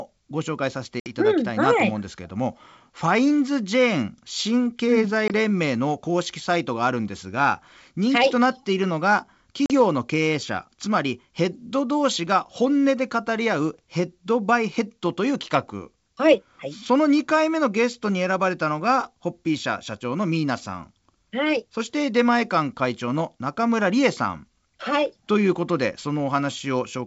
をご紹介させてただきたいなと思うんですけれども、うんはい、ファインズ・ジェーン新経済連盟の公式サイトがあるんですが、人気となっているのが、はい企業の経営者、つまりヘッド同士が本音で語り合うヘッドバイヘッドという企画。はい。はい、その2回目のゲストに選ばれたのが、ホッピー社社長のミーナさん。はい。そして出前館会長の中村理恵さん。はい。ということで、そのお話を紹